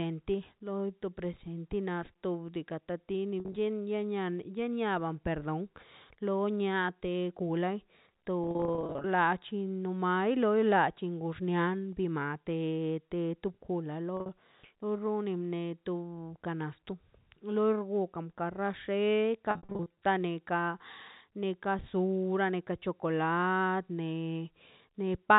presente loi te presente na di ka tatina nchei nia nia niaba perdon loniate kulai to lachi no mai lo la lachi gon xniai mate nete to kula lo runen ne to kanasto lo rgugan karrast te ka fruta da neka neka zura neka chokolatəne nepa